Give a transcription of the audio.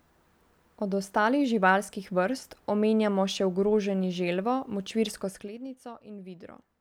Od ostalih živalskih vrst omenjamo še ogroženi želvo močvirsko sklednico in vidro.